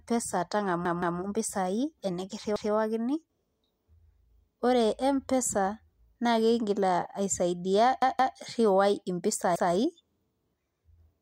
Mpesa tang'amu mpisaai tenikirriwakini ore Mpesa naa kakiingil aisaidia rriwai mpisaai